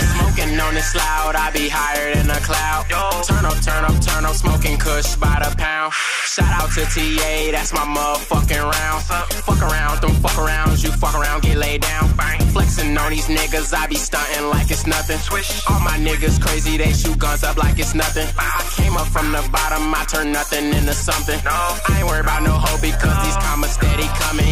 I be higher than a cloud. Turn up, turn up, turn up, smoking kush by the pound. Shout out to TA, that's my motherfucking round. Fuck around, don't fuck around, you fuck around, get laid down. Flexing on these niggas, I be stunting like it's nothing. All my niggas crazy, they shoot guns up like it's nothing. I came up from the bottom, I turn nothing into something. I ain't worried about no hope because these commas steady coming,